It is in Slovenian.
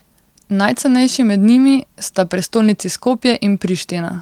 Najcenejši med njimi sta prestolnici Skopje in Priština.